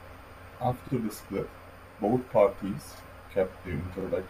After the split, both parties kept their intellectual